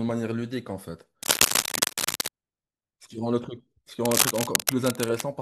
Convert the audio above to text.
manière ludique, en fait? Ce qui rend le truc, ce qui rend le truc encore plus intéressant